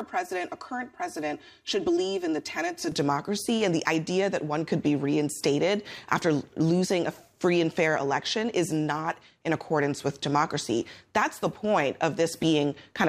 president, a current president, should believe in the tenets of democracy and the idea that one could be reinstated after losing a free and fair election is not in accordance with democracy. That's the point of this being kind